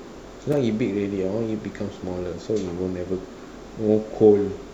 so now it big already I want it became smaller so it would never won't cold